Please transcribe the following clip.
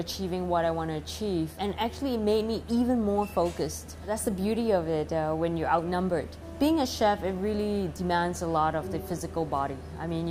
achieving what I want to achieve. And actually, it made me even more focused. That's the beauty of it uh, when you're outnumbered. Being a chef, it really demands a lot of the physical body. I mean,